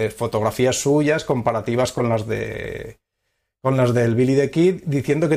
fotografías suyas comparativas con las de con las del Billy the Kid, diciendo que